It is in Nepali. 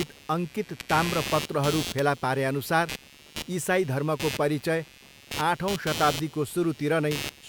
अङ्कित ताम्रपत्रहरू फेला पारेअनुसार इसाइ धर्मको परिचय आठौँ शताब्दीको सुरुतिर नै